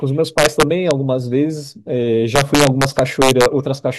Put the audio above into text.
os meus pais também algumas vezes. eh, já fui em algumas cachoeiras, outras